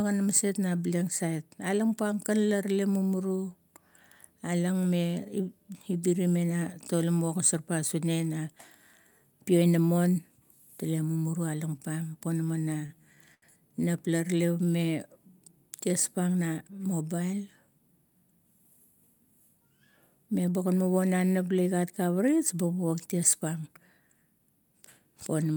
maset na blangsait, balang pang kan la rale mumurui. Alang me ibiri me tia, lanamo ogosar pang sune na pioinamon, tale mumuru alang pan, ponama na neap la rale me ties pang na mobail, pame ga muvo na nap la ame kavarits, ga mavor ties pang. Ponamat